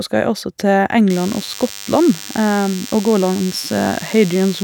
skal jeg også til England og Skottland og gå langs Hadrian's